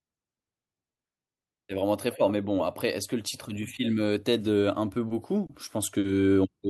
C'est vraiment très fort, mais bon, après, est-ce que le titre du film euh, t'aide euh, un peu beaucoup? Je pense que on peut